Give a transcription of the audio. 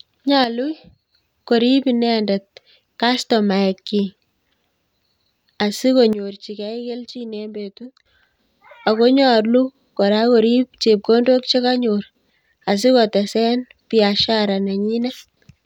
Nyolu koriib inendet kastomaeikchik asikonyorchigei kelchiin en betut, ak nyolu koriib koraa chepkondok chekonyoor asikotesen biashara nenyinet